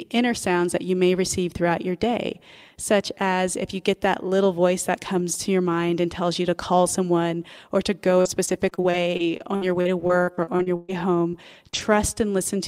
inner sounds that you may receive throughout your day, such as if you get that little voice that comes to your mind and tells you to call someone or to go a specific way on your way to work or on your way home, trust and listen to